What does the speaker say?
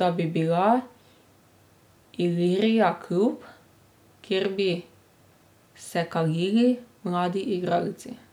Da bi bila Ilirija klub, kjer bi se kalili mladi igralci.